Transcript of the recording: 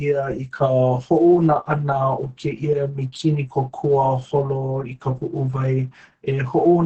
i ka hoʻouna ʻana o kēia mikini kōkua holo i ka puʻuwai e hoʻouna